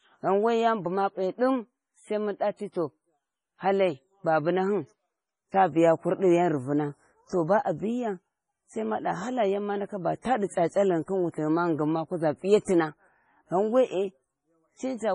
ghan we yani bu ma p`I dim sai munda ti to halai babunahin ta biya kurdi yau rivumn, to ba`a biya to sai mada hala yani bu ma ndaka ja di c`ac`al ghuma khin wulhughan ghingi ma kuza p`iyatina, ghan wee cini ca